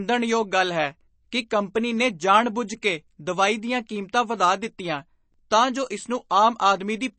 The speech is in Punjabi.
ਨਿੰਦਣਯੋਗ ਗੱਲ ਹੈ ਕੀ ਕੰਪਨੀ ਨੇ ਜਾਣਬੁੱਝ ਕੇ ਦਵਾਈ ਦੀਆਂ ਕੀਮਤਾਂ ਵਧਾ ਦਿੱਤੀਆਂ ਤਾਂ ਜੋ ਇਸ ਨੂੰ ਆਮ ਆਦਮੀ ਦੀ